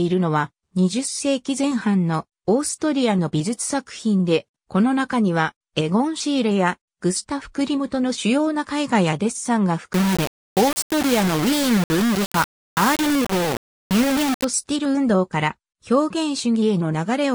いるのは20世紀前半のオーストリアの美術作品で、この中にはエゴン・シーレやグスタフ・クリムトの主要な絵画やデッサンが含まれ、オーストリアのウィーン分離派、アール・ヌーボー、有限とスティル運動から表現主義への流れ